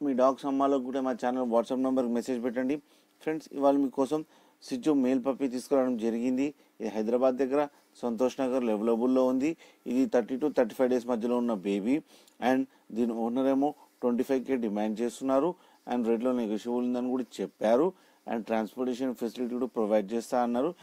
మీ dogs అమ్మాలో కూడా మా ఛానల్ వాట్సాప్ నెంబర్కి మెసేజ్ పెట్టండి ఫ్రెండ్స్ ఇవాళ మీకోసం సిజ్జు మేల్ పప్పి తీసుకురావడం జరిగింది ఇది హైదరాబాద్ దగ్గర సంతోష్ నగర్లో లెవలబుల్లో ఉంది ఇది thirty to thirty five days మధ్యలో ఉన్న బేబీ అండ్ దీని ఓనర్ ఏమో ట్వంటీ ఫైవ్ కే డిమాండ్ చేస్తున్నారు అండ్ రేట్లో నెగోషియబుల్ ఉందని కూడా చెప్పారు అండ్ ట్రాన్స్పోర్టేషన్ ఫెసిలిటీ కూడా ప్రొవైడ్ చేస్తా అన్నారు